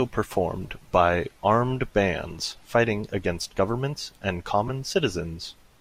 performed by armed bands fighting against governments and common citizens.